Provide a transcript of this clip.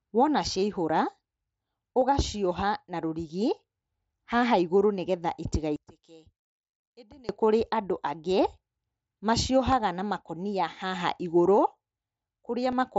wona ciaihũra ũgacioha na rũrigi, haha igũrũ nĩ getha itigaitĩke. ĩndĩ nĩ kũrĩ andũ angĩ maciohaga na makũnia haha igũrĩ, kũrĩa